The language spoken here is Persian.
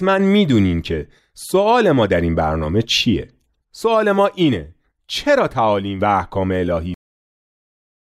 میدونین که سوال ما در این برنامه چیه؟ سوال ما اینه چرا تعالیم و احکام الهی